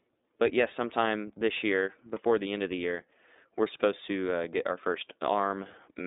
But yes, sometime this year, before the end of the year, we're supposed to uh, get our first ARM